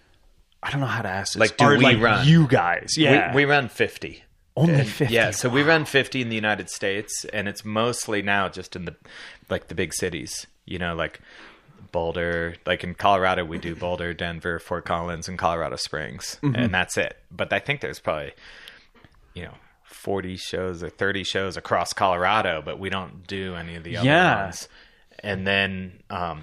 i don't know how to ask this like do are, we like, run you guys yeah we, we run 50 only 50 yeah so wow. we run 50 in the united states and it's mostly now just in the like the big cities you know, like Boulder, like in Colorado, we do Boulder, Denver, Fort Collins, and Colorado Springs, mm-hmm. and that's it. But I think there's probably, you know, 40 shows or 30 shows across Colorado, but we don't do any of the other yeah. ones. And then, um,